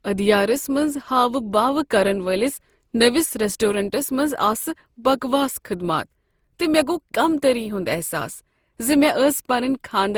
ادیارس منٛز ہاوٕ باو كرن وٲلِس نٔوس ریسٹورینٛٹس منٛز آسہٕ بکواس خدمات تہٕ مےٚ گوٚو كمتری ہُنٛد احساس ز مےٚ ٲس پنٕنۍ خانٛداریٚنۍ